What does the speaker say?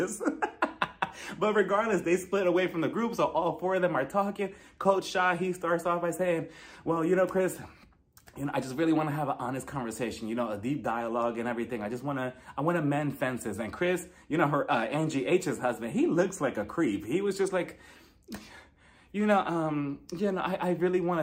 this. But regardless, they split away from the group, so all four of them are talking. Coach Shah, he starts off by saying, well, you know, Chris, you know, I just really want to have an honest conversation, you know, a deep dialogue and everything. I just want to, I want to mend fences. And Chris, you know, her, uh, Angie H's husband, he looks like a creep. He was just like, you know, um, you know, I, I really want